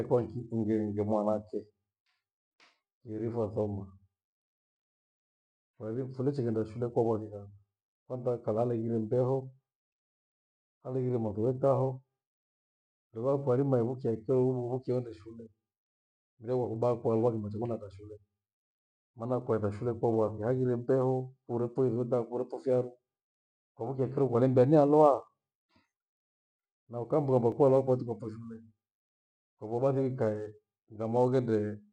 yakwa nki ngenge mwanake yerifo wathoma. Wawi funichighenda shule kwawanidhani kwantha nkalale ighire mbeho. Haleighire mathu hektaho, evo kwairima evukie kyeo uvuvukie uende shule. Mira wakubakwa ngwakima chevo nakaa shulee. Maana kwaenda shule kowathu nihaghire ndeho urefui igothangu. Koriko fyaru uvukie kiru kwalembe ni haluaa. Na ika mbwembwe kua lua kwaitifagha shule, hevo kwa thiiikahe ivamo ughendihe